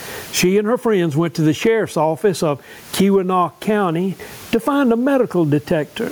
She and her friends went to the sheriff's office of Keweenaw County to find a metal detector,